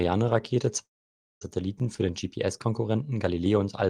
Ariane-Rakete zwei Satelliten für den GPS-Konkurrenten Galileo ins All